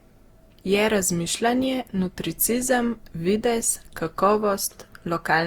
Je razmišljanje, nutricizem, videz, kakovost, lokalna